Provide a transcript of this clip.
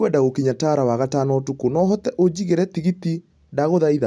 ngwenda gũkinya tala wagatano ũtukũ no ũhote ũnjigĩre tigitĩ ndagũthaitha